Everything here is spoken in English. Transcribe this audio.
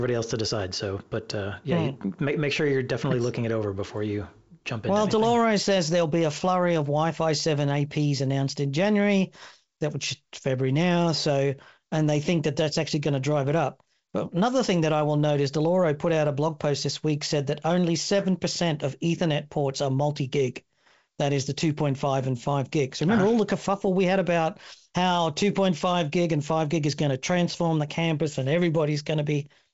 else to decide. So, but uh, yeah, mm. make, make sure you're definitely looking it over before you jump in. Well, Dell'Oro says there'll be a flurry of Wi Fi 7 APs announced in January, that which February now. So, and they think that that's actually going to drive it up. But another thing that I will note is Dell'Oro put out a blog post this week said that only 7% of Ethernet ports are multi gig. That is the 2.5 and 5 gigs. Remember uh all the kerfuffle we had about how 2.5 gig and 5 gig is going to transform the campus and everybody's going to be